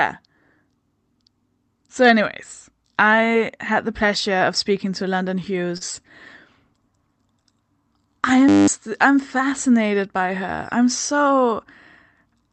So, anyways, I had the pleasure of speaking to London Hughes. I am st- I'm fascinated by her. I'm so.